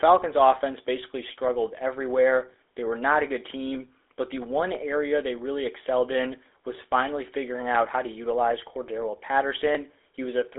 Falcons' offense basically struggled everywhere. They were not a good team, but the one area they really excelled in was finally figuring out how to utilize Cordarrelle Patterson. He was a threat